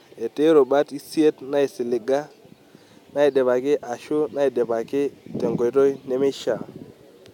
etii rubat isiet naaisiliga naidipaki ashu naaidipaki tenkotoi nemeishaa,.